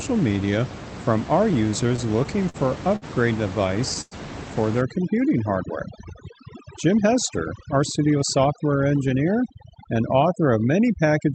media from our users looking for upgrade advice for their computing hardware. Jim Hester, RStudio software engineer and author of many packages that